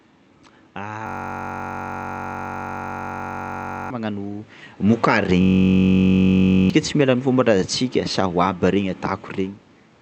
A magnano mokary regny antsika tsy miala am'fomban-drazantsika, sahoaba regny atako regny,